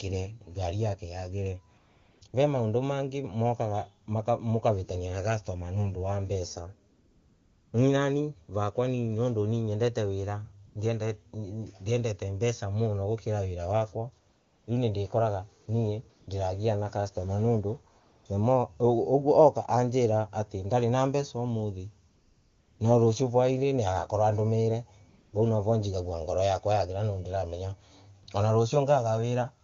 mwikire. ngari iyo yake yagire. Vai maundu mengi maukaga. mukavitania na customer nonda wa mbeca. Nie nanie nyendete wira ndiendete mbeca muno gukira wira wakwa. Ni nindikoraga nie ndiragiara na customer nandu the more uguo auka anjira ati ndari nambeca umunthi norucio hawaini agakorwo andumire. vau nivo njigogua ngoro yakwa yagire nondu ngoragua niindiramenya ana ruciuu ngaga wira.